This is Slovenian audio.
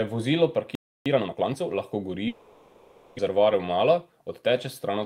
je vozilo parkirano na klancu, lahko gorivo, rezervoarju malo, odteče stran